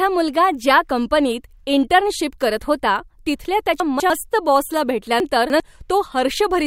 मुलगा ज्या कंपनीत इंटर्नशिप करत होता तिथल्या त्याच्या मस्त बॉसला भेटल्यानंतर तो हर्षभरित